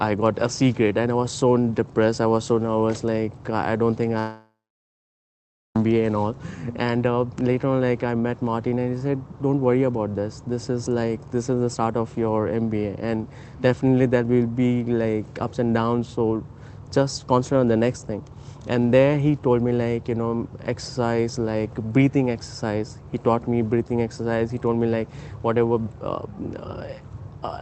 I got a C grade and I was so depressed. I was so nervous, like uh, I don't think MBA and all. And uh, later on, like I met Martin and he said, "Don't worry about this. This is like this is the start of your MBA, and definitely that will be like ups and downs. So just concentrate on the next thing." and there he told me like you know exercise like breathing exercise he taught me breathing exercise he told me like whatever uh, uh,